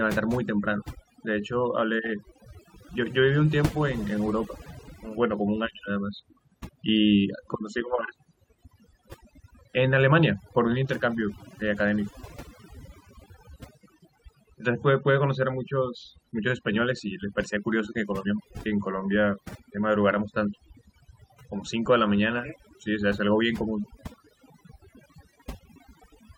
levantar muy temprano. De hecho, hablé, yo, yo viví un tiempo en, en Europa, bueno, como un año nada más, y conocí como en Alemania por un intercambio eh, académico. Entonces pude, pude conocer a muchos, muchos españoles y les parecía curioso que, Colombia, que en Colombia eh, madrugáramos tanto, como 5 de la mañana, sí, o sea, es algo bien común.